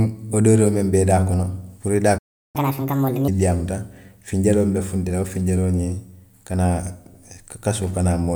odooroo muŋ be i daa kono, puru i daa kanaa sunkaŋ moolu ye niŋ i diyaamuta, finjaloo miŋ be funti la wo finjaloo ñiŋ kana kasoo kanaa moolu